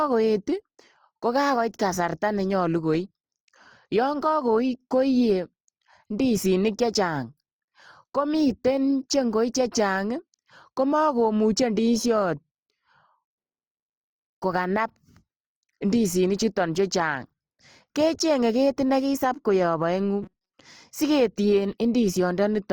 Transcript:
kokoet ii kokait kasarta nenyolu koi yon kokoi koiyee indizinik chechang komiten cheingoi chechang komokomuche indishot kokanab indizinichuton chechang kechenge ketit nekisap koyob oengu siketien indishondoniton